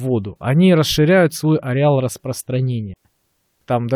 воду. Они расширяют свой ареал распространения. Там даже